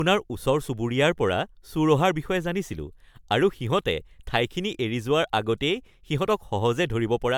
আপোনাৰ ওচৰ-চুবুৰীয়াৰ পৰা চোৰ অহাৰ বিষয়ে জানিছিলোঁ আৰু সিহঁতে ঠাইখিনি এৰি যোৱাৰ আগতেই সিহঁতক সহজে ধৰিব